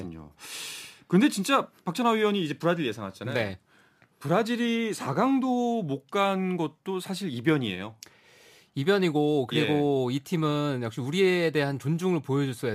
네. 근데 진짜 박찬하 위원이 이제 브라질 예상했잖아요. 네. 브라질이 4강도 못 간 것도 사실 이변이에요. 이변이고 그리고 예. 이 팀은 역시 우리에 대한 존중을 보여줬어야